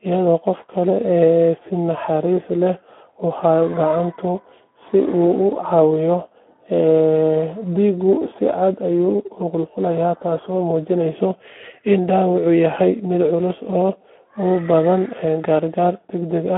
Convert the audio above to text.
iyadoo qof kale si naxariis leh u haya gacanta si uu u caawiyo. Dhiiggu si cad ayuu u qulqulayaa, taasoo muujinaysa in dhaawacu yahay mid culus oo u baahan gargaar degdeg